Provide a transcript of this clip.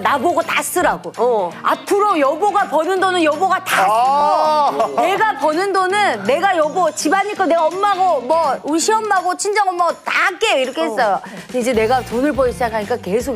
나보고 다 쓰라고. 어. 앞으로 여보가 버는 돈은 여보가 다 아. 쓰고 내가 버는 돈은 내가 여보 집안일 거내 엄마고 뭐 우리 시엄마고 친정엄마고 다 할게 이렇게 어. 했어요. 근데 이제 내가 돈을 벌기 시작하니까 계속